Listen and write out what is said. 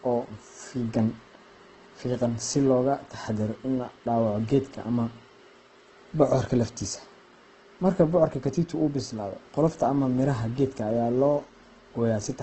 oo fiiqan si looga taxadaro in la dhaawaco geedka ama bocorka laftiisa. Marka bocorka katitu uu bislaado, qolofta ama miraha geedka ayaa loo gooyaa si